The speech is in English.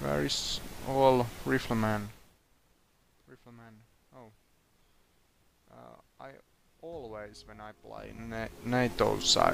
where is all rifleman. Rifleman. Oh. Uh, I always, when I play Na NATO side,